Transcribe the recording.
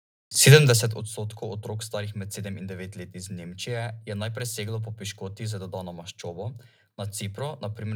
Sedemdeset odstotkov otrok starih med sedem in devet let iz Nemčije je najprej seglo po piškotih z dodano maščobo, na Cipru na primer